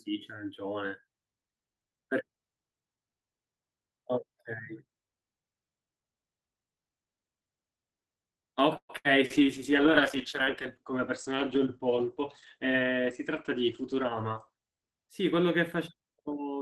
c'era arancione. Per- ok. Ok, sì, sì, sì, allora sì, c'era anche il- come personaggio il polpo. Eh, si tratta di Futurama. Sì, quello che facevo